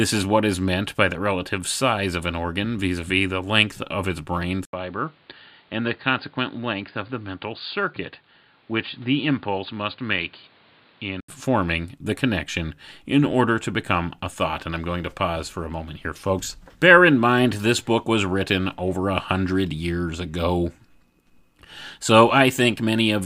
This is what is meant by the relative size of an organ vis a vis the length of its brain fiber and the consequent length of the mental circuit which the impulse must make in forming the connection in order to become a thought. And I'm going to pause for a moment here, folks. Bear in mind, this book was written over a hundred years ago. So I think many of